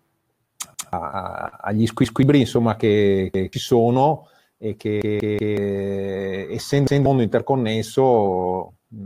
a, agli squilibri insomma, che, che, ci sono e che essendo il mondo interconnesso